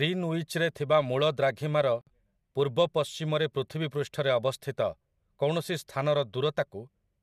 ଗ୍ରୀନଉଇଚ୍‌ରେ ଥିବା ମୂଳ ଦ୍ରାଘିମାର ପୂର୍ବ ପଶ୍ଚିମରେ ପୃଥିବୀ ପୃଷ୍ଠରେ ଅବସ୍ଥିତ କୌଣସି ସ୍ଥାନର ଦୂରତାକୁ